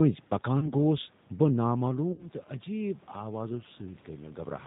منز پكان گوس بہٕ نامعلوم تہٕ عجیب آوازو سٕتۍ گیہ مےٚ گبھراہٹ